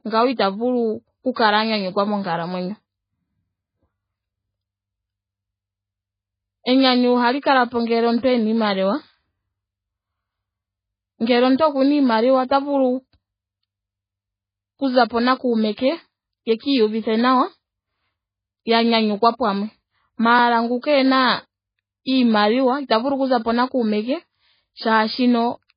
ngawo ita vulu oku kala a nyanyukwa monkalamwenyo ye. Enyanyu ohali kalapo ngele omuntu ena iimaliwa. Ngele omuntu okuna iimaliwa ota vulu oku zapo nakuume ke yaka iyuvithe nawa. ya nyanyukwa pamwe. Maara ngu keena iimaliwa ita vulu okuza po nakuume ke shaashino